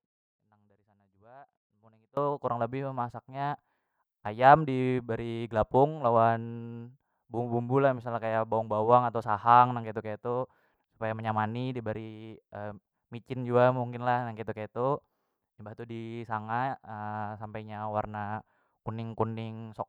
itu kurang lebih memasaknya ayam dibari gelapung lawan bumbu- bumbu lah misalnya kaya bawang- bawang atau sahang nang ketu- ketu supaya menyamani diberi micin jua mungkin lah nang ketu- ketu mbah tu disanga sampai nya warna kuning- kuning